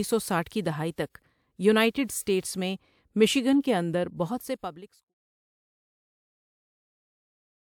سو ساٹھ کی دہائی تک یونائیٹڈ اسٹیٹس میں مشیگن کے اندر بہت سے پبلک اسکول سسٹمز نے فلور بال کو